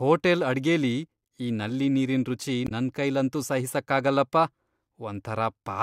hotel ಅಡ್ಗೆಲಿ ಈ ನಲ್ಲಿ ನೀರಿನ್ ರುಚಿ ನನ್ಕೈಲಂತೂ ಸಹಿಸಕ್ಕಾಗಲ್ಲಪ, ಒಂಥರ